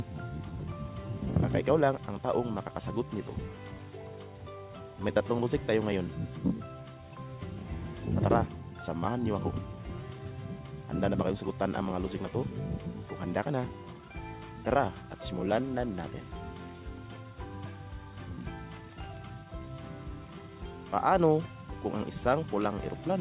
Baka ikaw lang ang taong makakasagot nito. May tatlong logic tayo ngayon. Tara, Samahan niyo ako. Handa na ba kayong sagutan ang mga lusik na to? Kung handa ka na, tara at simulan na natin. Paano kung ang isang pulang eroplano